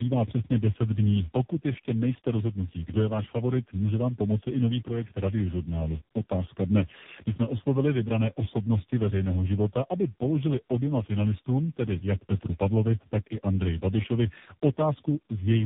zbývá přesně 10 dní. Pokud ještě nejste rozhodnutí, kdo je váš favorit, může vám pomoci i nový projekt radiožurnálu Otázka dne. My jsme oslovili vybrané osobnosti veřejného života, aby položili oběma finalistům, tedy jak Petru Pavlovi, tak i Andreji Babišovi, otázku z jejich